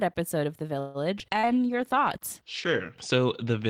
episode of The Village and your thoughts. Sure. So, The